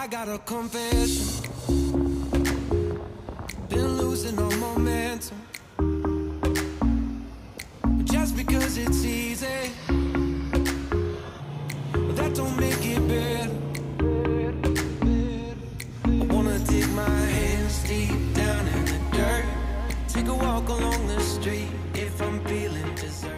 got a confession. Been losing all momentum. Just because it's easy, that don't make it better. I wanna dig my hands deep down in the dirt. Take a walk along the street if I'm feeling dessert.